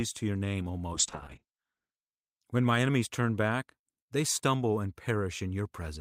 to your name, O Most High. When my enemies turn back, they stumble and perish in your presence,